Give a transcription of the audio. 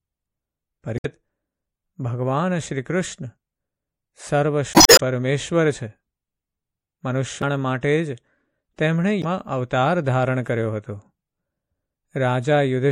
પરીક્ષિત ભગવાન શ્રી કૃષ્ણ સર્વશક્તિમાન પરમેશ્વર છે મનુષ્યોના માટે જ તેમણે અવતાર ધારણ કર્યો હતો રાજા